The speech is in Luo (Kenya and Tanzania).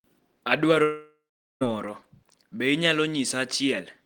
Adwaro moro. Be inyalo nyisa achiel?